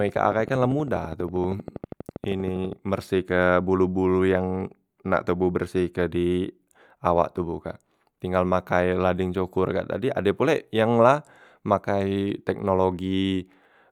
kak ahai kan la mudah toboh ini bersihke bulu- bulu yang nak toboh bersih ke di awak toboh kak, tinggal makai ladeng cokor kak tadi, ade pule yang la makai teknologi